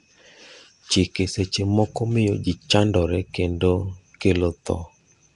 Chike seche moko miyo ji chandore kendo kelo tho.